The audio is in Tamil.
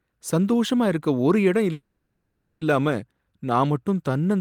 சந்தோஷமா இருக்க ஒரு இடம் இல்லாம நான் மட்டும் தன்னந்தனியா